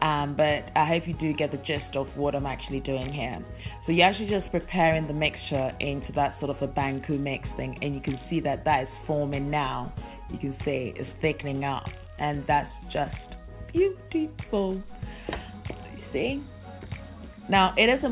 Um, but I hope you do get the gist of what I'm actually doing here. So you're actually just preparing the mixture into that sort of a banku mix thing, and you can see that that is forming now. You can see it's thickening up, and that's just beautiful. You see? Now, it is